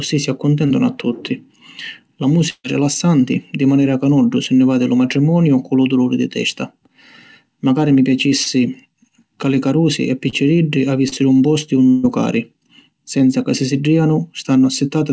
si accuntentanu a tutti. La musica rilassanti di manera ca nuddu si ni va di lu matrimoniu cu lu duluri di testa. Macari mi piacissi ca li carusi e picciriddi avissiru un postu unni jucari senza ca si siddianu stannu assitati a